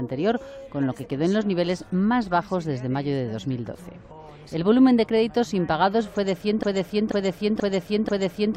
anterior, con lo que quedó en los niveles más bajos desde mayo de 2012. El volumen de créditos impagados fue de 118.000